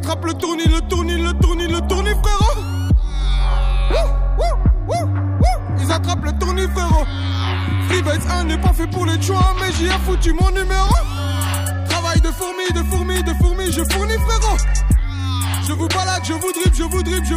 attrapent le tournis, le tournis, le tournis, le tournis frérot. Ils attrapent le tournis frérot. Freebase 1 n'est pas fait pour les choix, mais j'y ai foutu mon numéro. Travail de fourmi, de fourmi, de fourmis, je fournis frérot. Je vous balade, je vous drip, je vous drip, je